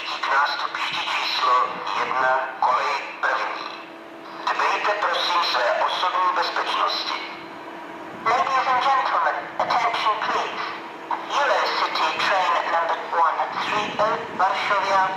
k nástupišti číslo 1 kolej první. Dbejte prosím své osobní bezpečnosti. Street 8 Varsovia